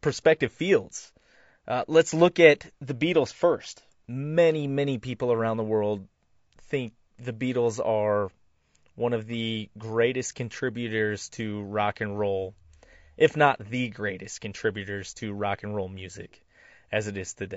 prospective fields. Uh, let's look at the Beatles first. Many, many people around the world think the Beatles are one of the greatest contributors to rock and roll, if not the greatest contributors to rock and roll music as it is today.